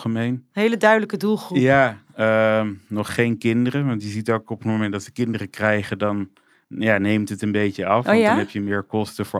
algemeen. hele duidelijke doelgroep. Ja, ehm, nog geen kinderen. Want je ziet ook op het moment dat ze kinderen krijgen, dan ja, neemt het een beetje af. Oh want dan heb je meer kosten voor